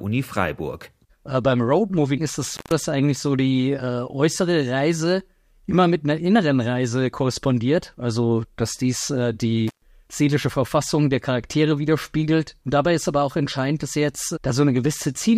Uni Freiburg. Äh, beim Roadmovie ist es dass eigentlich so die äh, äußere Reise immer mit einer inneren Reise korrespondiert, also dass dies äh, die seelische Verfassung der Charaktere widerspiegelt. Und dabei ist aber auch entscheidend, dass jetzt äh, da so eine gewisse